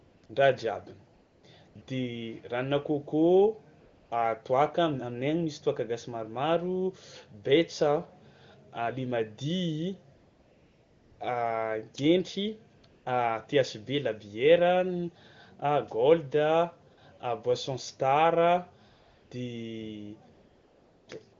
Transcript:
ny raha jiaby, de ranonà coco, toàka aminay any misy toàka gasy maromaro: betsa, a limady, gentry, THB, labiera, a gold a, a boisson star a de.